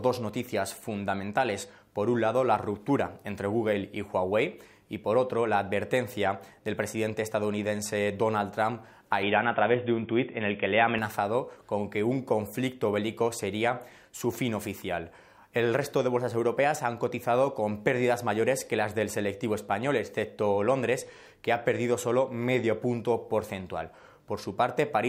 dos noticias fundamentales. Por un lado, la ruptura entre Google y Huawei y por otro, la advertencia del presidente estadounidense Donald Trump a Irán a través de un tuit en el que le ha amenazado con que un conflicto bélico sería su fin oficial. El resto de bolsas europeas han cotizado con pérdidas mayores que las del selectivo español, excepto Londres, que ha perdido solo medio punto porcentual. Por su parte, París